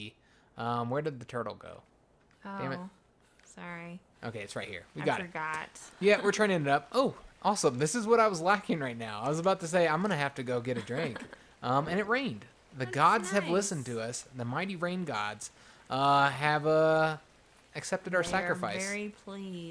Um, where did the turtle go? Oh, Damn it. Oh, sorry. Okay, it's right here. We I got forgot. it. forgot. yeah, we're trying to end it up. Oh, awesome. This is what I was lacking right now. I was about to say, I'm going to have to go get a drink. Um, and it rained. The That's gods nice. have listened to us. The mighty rain gods uh, have a... Uh, accepted our they sacrifice. very pleased.